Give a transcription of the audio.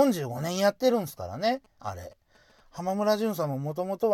45年やってるんすからね、あれ。浜村淳さんももともと